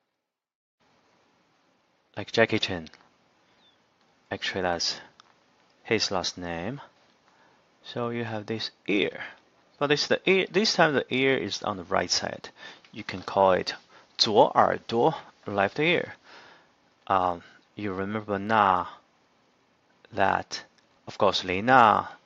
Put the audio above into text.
Like Jackie Chen. Actually, that's his last name. So you have this ear. But this the ear. This time the ear is on the right side. You can call it 左耳朵 left ear. Um, you remember na that of course Lena,